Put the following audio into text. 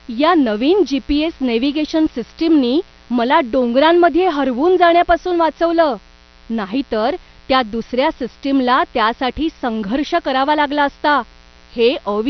या नवीन G. P. S. Navigation सिस्टीमनी मला डोंगरांमध्ये हरवून जाण्यापासून वाचवलं, नाहीतर त्या दुसऱ्या सिस्टीमला त्यासाठी संघर्ष करावा लागला असता. हे